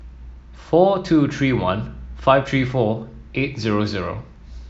four two three one five three four eight zero zero